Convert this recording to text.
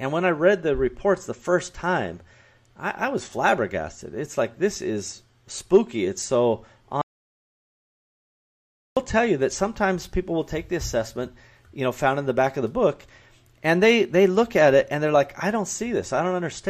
And when I read the reports the first time I, I was flabbergasted. It's like this is spooky. It's so on tell you that sometimes people will take the assessment, you know, found in the back of the book, and they they look at it and they're like, I don't see this. I don't understand